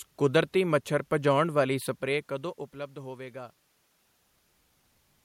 ਕੁਦਰਤੀ ਮੱਛਰ ਭਜਾਉਣ ਵਾਲੀ ਸਪਰੇਅ ਕਦੋਂ ਉਪਲੱਬਧ ਹੋਵੇਗਾ?